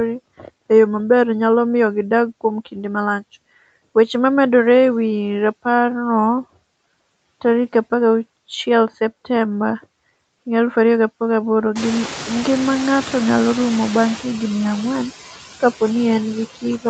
e yo maber, nyalo miyo gidag kuom kinde malach. Weche momedore e wi raparno 16 Septemba 2018 Ngima ng'ato nyalo rumo bang ' higini ang'wen kapo ni en gi kilo